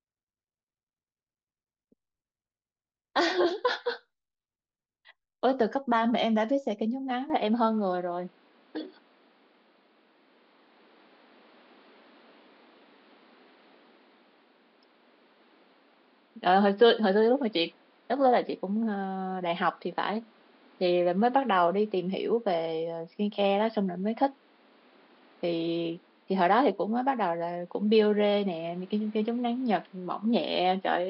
Ủa, từ cấp ba mà em đã biết xẻ cái nhún ngắn là em hơn người rồi. Ờ, hồi xưa, hồi xưa lúc mà chị, lúc đó là chị cũng ờ, đại học thì phải. Thì là mới bắt đầu đi tìm hiểu về ờ, skincare đó xong rồi mới thích. thì thì hồi đó thì cũng mới bắt đầu là cũng biore nè mấy cái cái chống nắng Nhật mỏng nhẹ trời